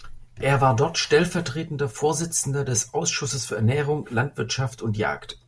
Er war dort stellvertretender Vorsitzender des Ausschusses für Ernährung, Landwirtschaft und Jagd.